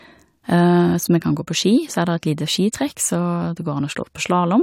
Så vi kan gå på ski, så er der et lite skitrekk, så det går an å slå på slalåm,